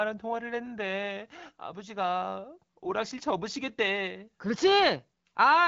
통화를 했는데 아버지가 오락실 접으시겠대. 그렇지. 아,